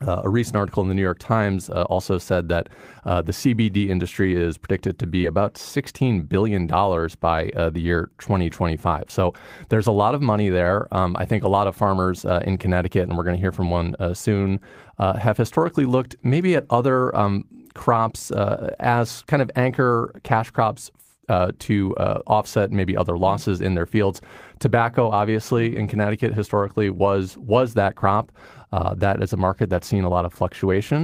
Uh, a recent article in the New York Times uh, also said that uh, the CBD industry is predicted to be about $16 billion by uh, the year 2025. So there's a lot of money there. Um, I think a lot of farmers uh, in Connecticut, and we're going to hear from one uh, soon, have historically looked maybe at other. Um, crops uh, as kind of anchor cash crops uh, to uh, offset maybe other mm-hmm. losses in their fields. Tobacco, obviously, in Connecticut historically was was that crop. Uh, that is a market that's seen a lot of fluctuation